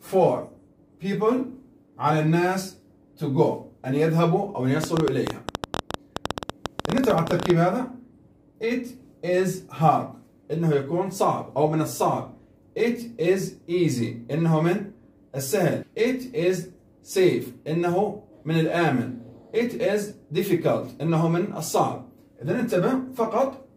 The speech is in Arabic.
for people على الناس to go أن يذهبوا أو أن يصلوا إليها نتبع التركيب هذا it is hard إنه يكون صعب أو من الصعب it is easy إنه من السهل it is safe إنه من الآمن it is difficult إنه من الصعب إذا انتبه فقط